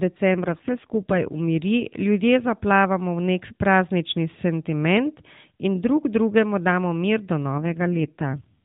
decembra vse skupaj umiri, ljudje zaplavamo v nek praznični sentiment in drug drugemu damo mir do novega leta.